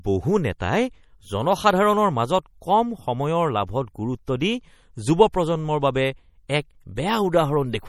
বহু নেতাই জনসাধাৰণৰ মাজত কম সময়ৰ লাভত গুৰুত্ব দি যুৱ প্ৰজন্মৰ বাবে এক বেয়া উদাহৰণ